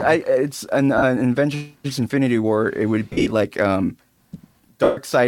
it, from? I, it's an, an uh, Avengers Infinity War. It would be like um, Darkseid